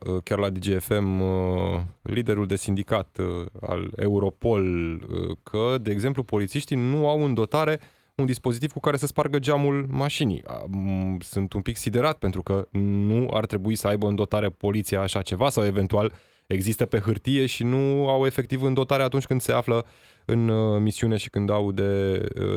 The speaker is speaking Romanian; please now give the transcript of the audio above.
chiar la DGFM uh, ă, liderul de sindicat al Europol, că, de exemplu, polițiștii nu au în dotare uh, un dispozitiv cu care să spargă geamul mașinii. Sunt un pic siderat pentru că nu ar trebui să aibă în dotare poliția așa ceva sau eventual există pe hârtie și nu au efectiv în dotare atunci când se află în uh, misiune și când au de uh,